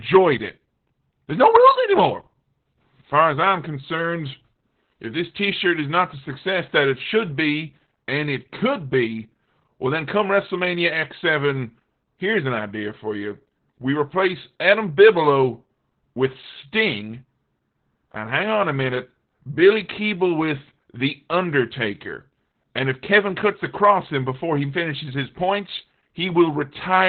enjoyed it. There's no rules anymore far as I'm concerned, if this t shirt is not the success that it should be, and it could be, well, then come WrestleMania X7, here's an idea for you. We replace Adam Bigelow with Sting, and hang on a minute, Billy Keeble with The Undertaker. And if Kevin cuts across him before he finishes his points, he will retire